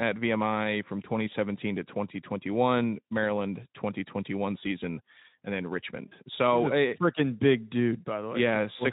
at VMI from 2017 to 2021, Maryland 2021 season, and then Richmond. So a eh, freaking big dude, by the way. Yeah, six